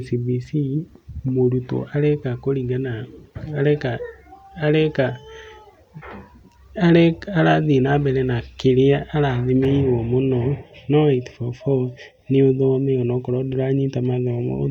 CBC mũrutwo areka kũringana na, areka areka, arathiĩ na mbere na kĩrĩa arathimĩirwo mũno no 8-4-4 nĩ ũthome onakorwo ndũranyita mathomo